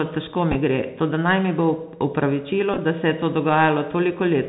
težko mi gre, toda naj mi bo v opravičilo, da se je to dogajalo toliko let